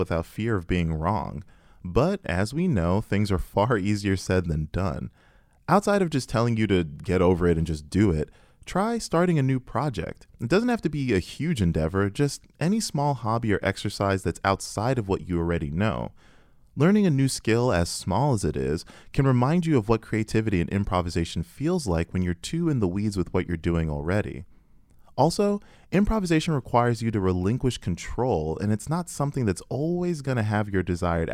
without fear of being wrong. But as we know, things are far easier said than done. Outside of just telling you to get over it and just do it, try starting a new project. It doesn't have to be a huge endeavor, just any small hobby or exercise that's outside of what you already know. Learning a new skill, as small as it is, can remind you of what creativity and improvisation feels like when you're too in the weeds with what you're doing already. Also, improvisation requires you to relinquish control, and it's not something that's always going to have your desired